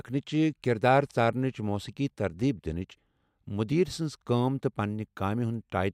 لیكھنٕچہِ ، كِردار ژارنچ ، موسیقی ترتیب دِنٕچ، مُدیر سٕنز كٲم تہٕ پننہِ كامہِ ہندِ